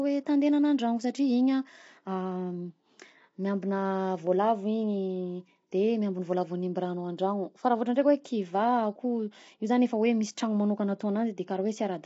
hoe tandegnagna an-dragno satria igny a miambina voalavo igny de miambigny voalavo hanimba rahanao an-dragno, fa raha ohatra ndray ka hoe kivà a koa, io zany efa hoe misy tragno magnokagna atao ananjy de karaha hoe sy